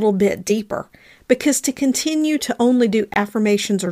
little bit deeper because to continue to only do affirmations or